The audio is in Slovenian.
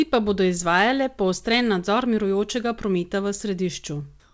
pa bodo izvajale poostren nadzor mirujočega prometa v središču.